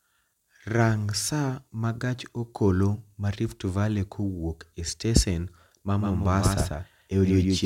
Rang' saa ma gach okoloma rift valley kowuok e stesen ma mombasa e odiechieng'